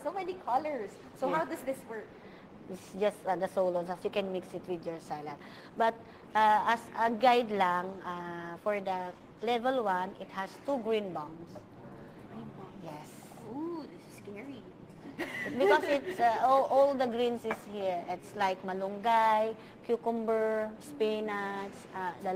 so many colors. So yes. how does this work? It's just uh, the solo sauce. You can mix it with your salad. But uh, as a guide lang, uh, for the level 1, it has two green bombs ibon. Yes. Ooh, this is scary. It, because it's uh, all, all the greens is here. It's like malunggay, cucumber, spinach, uh, the